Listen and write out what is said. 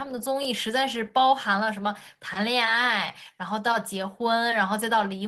们的综艺实在是包含了什么谈恋爱，然后到结婚，然后再到离